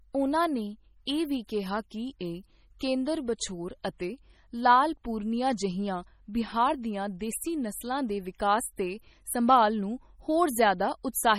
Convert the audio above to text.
ਉਨ੍ਹਾਂ ਇਹ ਵੀ ਕਿਹਾ ਕਿ ਇਹ ਕੇਂਦਰ ਬਛੌਰ ਅਤੇ ਲਾਲ ਪੂਰਨੀਆ ਜਿਹੀਆਂ ਬਿਹਾਰ ਦੀਆਂ ਦੇਸੀ ਨਸਲਾਂ ਦੇ ਵਿਕਾਸ ਤੇ ਸੰਭਾਲ ਨੂੰ ਹੋਰ ਜ਼ਿਆਦਾ ਉਤਸ਼ਾਹਿਤ